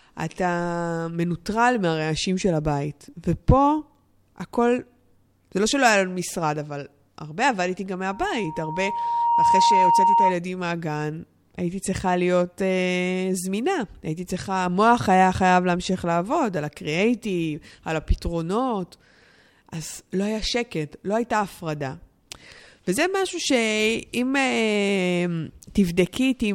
אתה מנוטרל מהרעשים של הבית. ופה הכל, זה לא שלא היה לנו משרד, אבל הרבה עבדתי גם מהבית, הרבה, ואחרי שהוצאתי את הילדים מהגן, הייתי צריכה להיות אה, זמינה. הייתי צריכה, המוח היה חייב להמשיך לעבוד על הקריאייטיב, על הפתרונות. אז לא היה שקט, לא הייתה הפרדה. וזה משהו שאם אה, תבדקי איתי